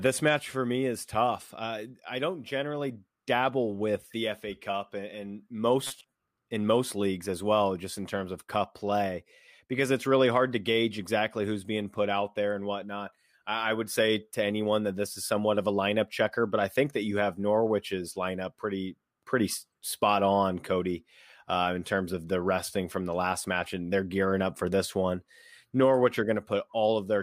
this match for me is tough. I I don't generally dabble with the FA Cup and, and most in most leagues as well, just in terms of cup play, because it's really hard to gauge exactly who's being put out there and whatnot. I, I would say to anyone that this is somewhat of a lineup checker, but I think that you have Norwich's lineup pretty pretty spot on, Cody, uh, in terms of the resting from the last match, and they're gearing up for this one. Norwich are going to put all of their